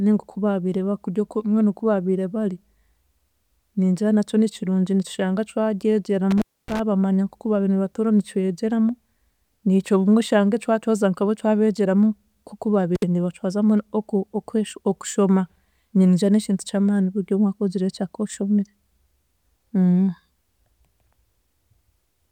ninga okubaabiire bakurya mbwenu okubaabiire bari, ningira nakyo nikirungi nicushanga cwaryegyeramu twabamanya nk'okubaabiire nibatuura nicwegyeramu, nicwe obumwe oshange twacwaza nkabo twabeegyeramu nk'oku baabiire nibacwaza mbwenu oku oku- okweshu okushoma ningira n'ekintu ky'amaani buryomwe akoogireki akooshomire.